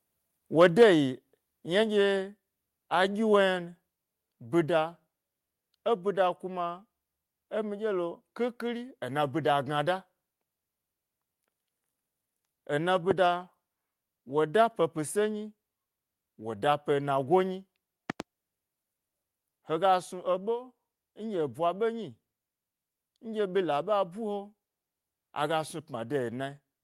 wo dayi yna ɗye a ɗyi wo ynan, ɓida, eɓida kuma ė miɗye lo, khikhiri, ena ɓida gna da, ena ɓida, woda pe pise nyi, wo da pe nago nyi, hega snu eɓe, nɗye eɓwa ɓe nyi nɗye ɓila ɓe a bu he, aga snu pma de, ena